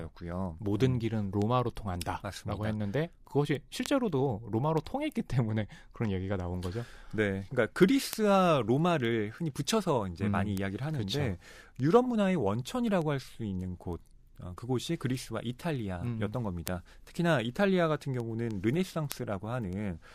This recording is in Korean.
나라였고요. 모든 음. 길은 로마로 통한다라고 맞습니다. 했는데 그것이 실제로도 로마로 통했기 때문에 그런 얘기가 나온 거죠. 네, 그러니까 그리스와 로마를 흔히 붙여서 이제 음, 많이 이야기를 하는데 그렇죠. 유럽 문화의 원천이라고 할 수 있는 곳 어, 그곳이 그리스와 이탈리아였던 음. 겁니다. 특히나 이탈리아 같은 경우는 르네상스라고 하는